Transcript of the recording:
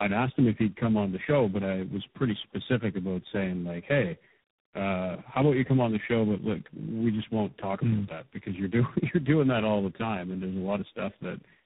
I'd asked him if he'd come on the show, but I was pretty specific about saying like, "Hey, uh, how about you come on the show?" But like, we just won't talk about hmm. that because you're doing you're doing that all the time, and there's a lot of stuff that